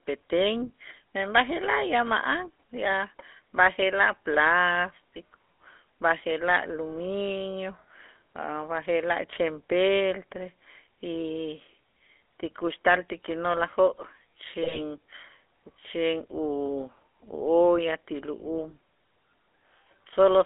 Petén, men b'aje'laj ya ma'an ya b'aje'laj plástico, b'aje'laj luminio a' b'aje'laj chen peltre y ti kuxtal ti kinoolajoo' chen chen u- u olla ti lu'um. solo